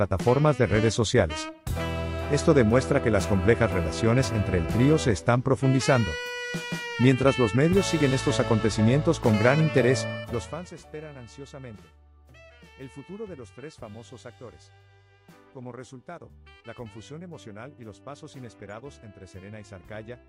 plataformas de redes sociales. Esto demuestra que las complejas relaciones entre el trío se están profundizando. Mientras los medios siguen estos acontecimientos con gran interés, los fans esperan ansiosamente el futuro de los tres famosos actores. Como resultado, la confusión emocional y los pasos inesperados entre Serena y Sarkaya,